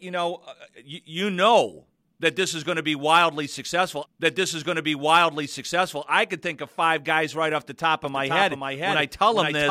you know, uh, you know that this is going to be wildly successful. I could think of five guys right off the top of my head when I tell them this.